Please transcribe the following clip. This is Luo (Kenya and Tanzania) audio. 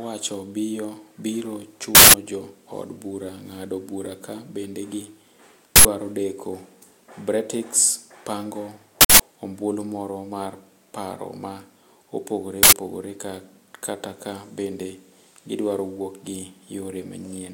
owacho biro chuno jo od bura ng'ado bura ka bende gi dwaro deko Bretix, pango ombulu moro mar paro ma opogore opogore kata ka bende " gidwaro wuok gi yore manyien